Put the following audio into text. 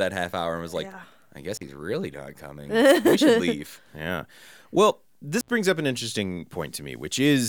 that half hour and was like, Yeah. I guess he's really not coming. we should leave. Yeah. Well, this brings up an interesting point to me, which is